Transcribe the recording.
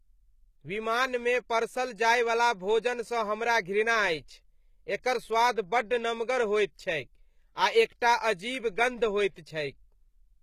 विमानमे परसल जायवला भोजनसँ हमरा घृणा अछि। एकर स्वाद बड्ड नमगर होइत छैक आ एकटा अजीब गन्ध होइत छैक।